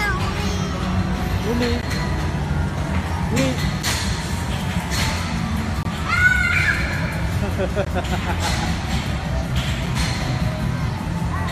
Uli. Uli.